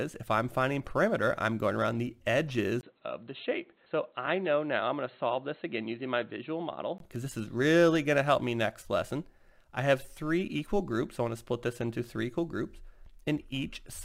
is. If I'm finding perimeter, I'm going around the edges of the shape. So I know now I'm going to solve this again using my visual model because this is really going to help me next lesson. I have three equal groups. I want to split this into three equal groups and each